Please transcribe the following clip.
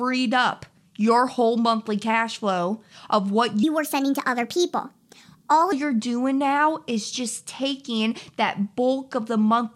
freed up your whole monthly cash flow of what you were sending to other people all you're doing now is just taking that bulk of the monthly